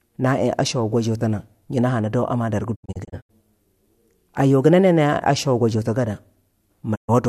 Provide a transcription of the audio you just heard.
na eing a shau gwajutina nyina hani dau ar ma dargi dumigene a uginanani naa shau gwajuti gada mii dawa